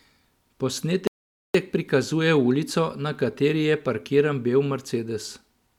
Posnetek prikazuje ulico, na kateri je parkiran bel mercedes.